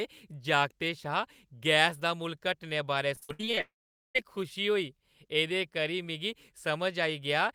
जागतै शा गैसा दा मुल्ल घटने बारै सुनियै खुशी होई। एह्दे करी मिगी समझ आई गेआ